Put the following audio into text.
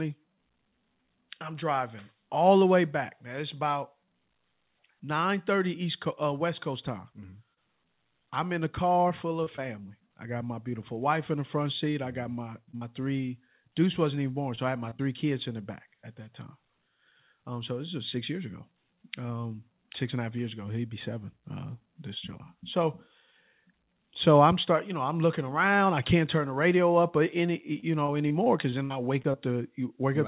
I'm driving all the way back. Now it's about 9:30 East Co- uh, West Coast time. Mm-hmm. I'm in a car full of family. I got my beautiful wife in the front seat. I got mm-hmm. my my three Deuce wasn't even born, so I had my three kids in the back at that time. Um, so this was six years ago. Um, six and a half years ago. He'd be seven uh, this July. So, so I'm start. You know, I'm looking around. I can't turn the radio up but any you know anymore because then I wake up the wake up